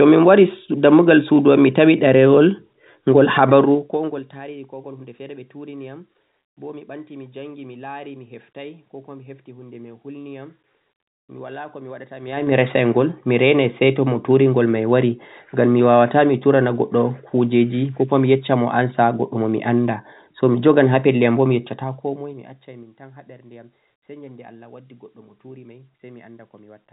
to mi wari ndambugal suudu am mi tawi ɗerewol gol habaru, ko gol taarihi ko gol huunde feere ɓe turiyam, bo mi ɓanti mi njanngi mi laari mi heftay, 'ko kuma' mi hefti huunde may hulniyam, mi walaa ko mi waɗata, mi yahay mi resangol, mi renay say to mo turi gol may wari, ngam mi waawaata mi turana goɗɗo kuujeeeji mi yecca mo answer goɗɗo mo mi annda, so, mi jogan ha pelle may am bo mi yecca ta ko moy mi accan ha ɓernde yam, say nyannde Allah waddi goɗɗo mo turi may say mi annda ko mi watta.